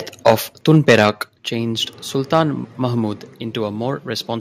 of Tun Perak changed Sultan Mahmud into a more responsible